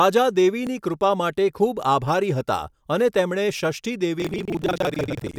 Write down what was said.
રાજા દેવીની કૃપા માટે ખૂબ આભારી હતા અને તેમણે ષષ્ઠી દેવીની પૂજા કરી હતી.